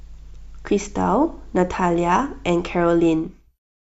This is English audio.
Christal Natalya and Karolyn